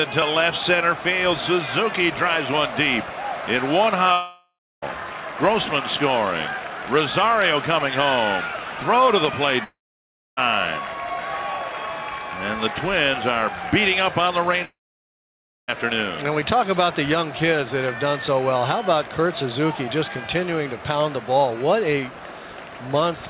to left center field. Suzuki drives one deep. It one hops Grossman scoring. Rosario coming home. Throw to the plate, time. And the Twins are beating up on the Rangers afternoon. And we talk about the young kids that have done so well. How about Kurt Suzuki just continuing to pound the ball? What a month